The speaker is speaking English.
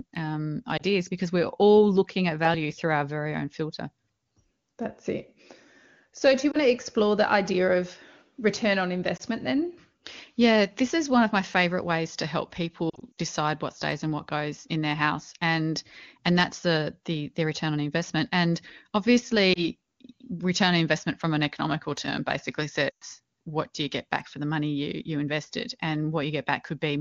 um, ideas. Because we're all looking at value through our very own filter. That's it. So, do you want to explore the idea of return on investment then? Yeah, this is one of my favorite ways to help people decide what stays and what goes in their house and and that's the the return on investment and obviously return on investment from an economical term basically says what do you get back for the money you you invested and what you get back could be